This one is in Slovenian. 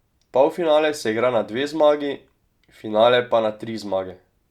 Polfinale se igra na dve zmagi, finale pa na tri zmage.